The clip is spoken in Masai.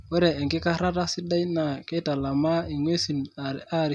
ore enkikarrata sidai naa keitalamaa ingwesi arishie